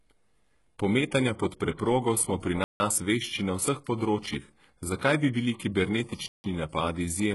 Pometanja pod preprogo smo pri nas vešči na vseh področjih, zakaj bi bili kibernetični napadi izjema?